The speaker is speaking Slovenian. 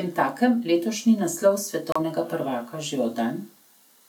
potemtakem letošnji naslov svetovnega prvaka že oddan?